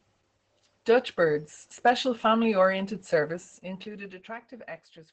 DutchBird's special family oriented service included attractive extras